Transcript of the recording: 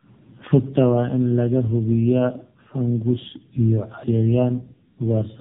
Rugta waa in laga hubiyaa fungus iyo cayayaan ugaarsada.